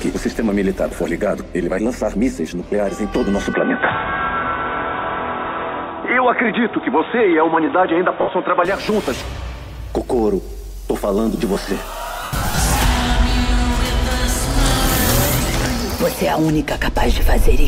que o sistema militar for ligado, ele vai lançar mísseis nucleares em todo o nosso planeta. Eu acredito que você e a humanidade ainda possam trabalhar juntas. Kokoro, tô falando de você. Você é a única capaz de fazer